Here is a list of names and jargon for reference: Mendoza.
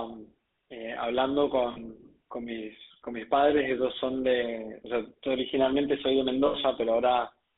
eh, hablando con, con mis, con mis padres, ellos son de, o sea, yo originalmente soy de Mendoza, pero ahora